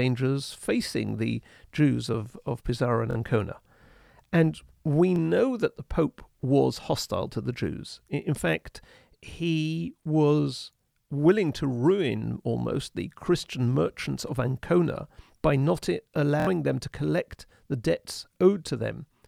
dangers facing the Jews of, of Pesaro and Ancona. And we know that the Pope was hostile to the Jews. In fact, he was willing to ruin almost the Christian merchants of Ancona by not allowing them to collect the debts owed to them